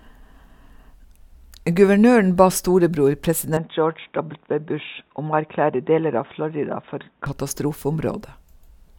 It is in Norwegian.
Guvernøren ba storebror, president George W. Bush, om å erklære deler av Florida for katastrofeområde.